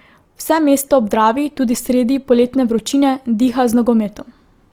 Vse mesto ob Dravi tudi sredi poletne vročine diha z nogometom.